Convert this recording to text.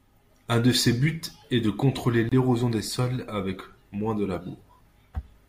Un de ses buts est de contrôler l'érosion des sols avec moins de labour.